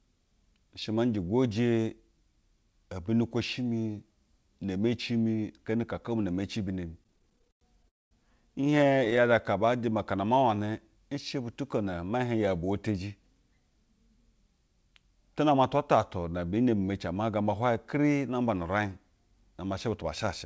Henshi maa nje girje ogwunu ksoahi mu, ne emeci mi keeni kaka mu na meci bino mi nhiej yajɛ akana baa jeme kana ama wane. Nshɛ butu bu ko name hiej yɛu bu wɛtaji. Tɛ name atwa atatu ne bine mi meci ama gamba atatu ne bine mi meci ama gamba hwayɛ kiri nmamba nu uraij. Gamba nshe bu ba asheshe